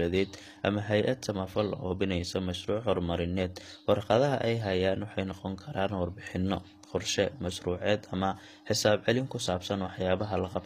dowladeed ama hay'ad samafal oo hubinaysa mashruuc horumarineed. Warqadaha ay hayaan waxay noqon karaan warbixino, qorshe mashruuceed ama xisaab celin ku saabsan waxyaabaha la